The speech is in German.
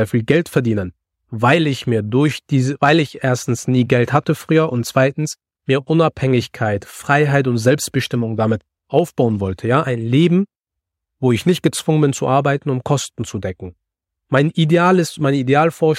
viel Geld verdienen, weil ich mir durch diese, weil ich erstens nie Geld hatte früher und zweitens mir Unabhängigkeit, Freiheit und Selbstbestimmung damit aufbauen wollte, ja? Ein Leben, wo ich nicht gezwungen bin zu arbeiten, um Kosten zu decken. Mein Ideal ist, meine Idealvorstellung